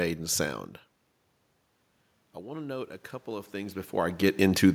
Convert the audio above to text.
Maiden sound. I want to note a couple of things before I get into